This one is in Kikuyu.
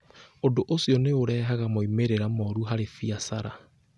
Ũndũ ũcio nĩ ũrehaga moimĩrĩro moru harĩ biacara.